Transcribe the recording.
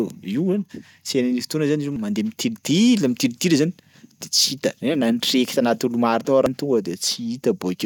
io tsy hay misy fotoana zany izy io mandeha mitilitily mitilitily zany de tsy hita, ein na trenkitra anaty olo maro tao iny tonga de tsy hita bôkeo